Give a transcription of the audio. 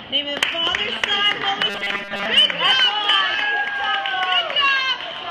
name of Father, Son, Holy Spirit.